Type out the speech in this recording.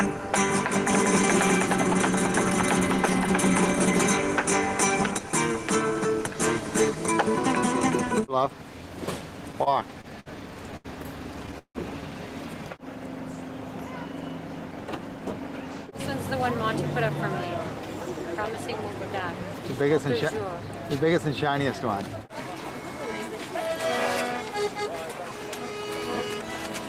love. Walk. This one's the one Monty put up for me. Promising we'll go back. The biggest, and, shi the biggest and shiniest one.